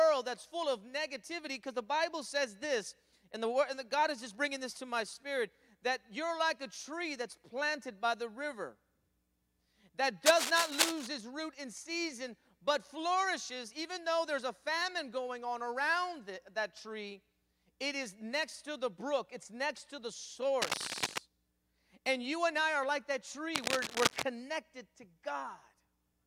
world that's full of negativity because the Bible says this, and, the, word and the God is just bringing this to my spirit that you're like a tree that's planted by the river, that does not lose its root in season, but flourishes even though there's a famine going on around the, that tree. It is next to the brook, it's next to the source. And you and I are like that tree, we're, we're connected to God.